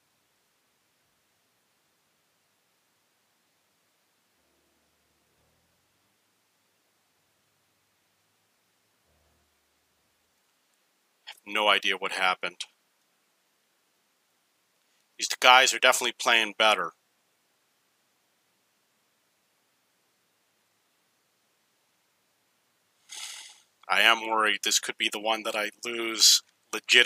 no idea what happened. These guys are definitely playing better. I am worried this could be the one that I lose